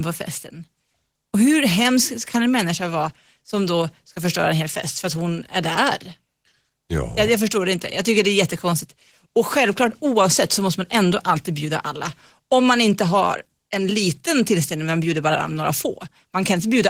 på festen. Och hur hemskt kan en människa vara som då ska förstöra en hel fest för att hon är där? Ja. Jag, jag förstår det inte, jag tycker det är jättekonstigt. Och självklart oavsett så måste man ändå alltid bjuda alla. Om man inte har en liten tillställning, man bjuder bara några få. Man kan inte bjuda